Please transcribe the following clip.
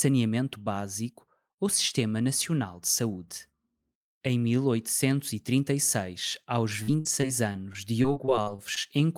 saneamento básico ou Sistema Nacional de Saúde. Em 1836, aos 26 anos, Diogo Alves,